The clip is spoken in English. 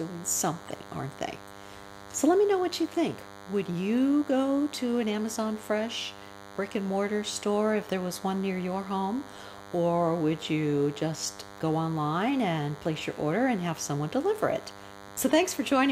doing something, aren't they? So let me know what you think. Would you go to an Amazon Fresh brick and mortar store if there was one near your home? Or would you just go online and place your order and have someone deliver it? So thanks for joining